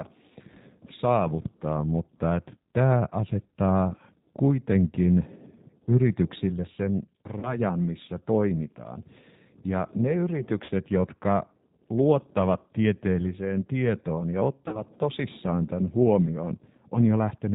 saavuttaa, mutta että tämä asettaa kuitenkin yrityksille sen rajan, missä toimitaan. Ja ne yritykset, jotka luottavat tieteelliseen tietoon ja ottavat tosissaan tämän huomioon, on jo lähteneet